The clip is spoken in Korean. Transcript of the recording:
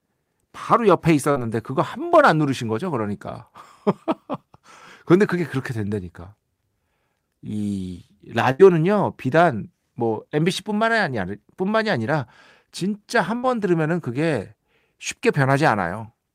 바로 옆에 있었는데 그거 한 번 안 누르신 거죠, 그러니까. 근데 그게 그렇게 된다니까. 이 라디오는요 비단 뭐 MBC뿐만이 아니라 뿐만이 아니라 진짜 한 번 들으면은 그게 쉽게 변하지 않아요.